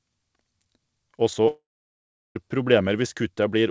Også får problemer hvis kuttet blir